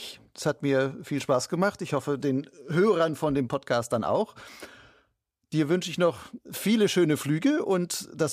Es hat mir viel Spaß gemacht. Ich hoffe, den Hörern von dem Podcast dann auch. Dir wünsche ich noch viele schöne Flüge und das